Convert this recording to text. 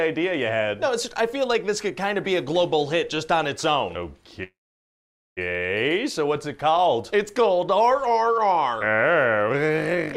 idea you had. No, it's. Just, I feel like this could kind of be a global hit just on its own. Okay, so what's it called? It's called RRR. Oh.